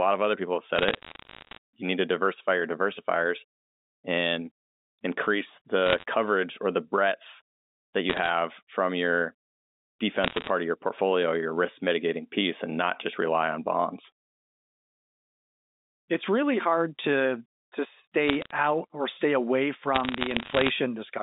lot of other people have said it. You need to diversify your diversifiers and increase the coverage or the breadth that you have from your defensive part of your portfolio, your risk mitigating piece, and not just rely on bonds. It's really hard to to stay out or stay away from the inflation discussion,